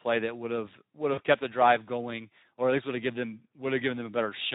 play that would have would have kept the drive going, or at least would have given them would have given them a better